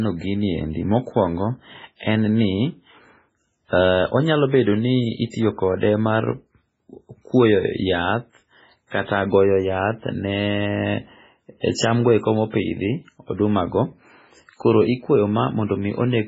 giniendi, mokuongo en ni onyalobedo ni itiyokode mar kwoyo yath kata giyo yath ne chamgo eko ma opithi odumago, koro ikwoyo ma mondo mi eneg